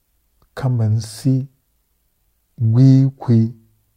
gwi kwi